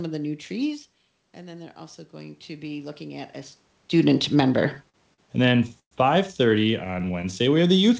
of the new trees and then they're also going to be looking at a student member and then 5.30 on wednesday we have the youth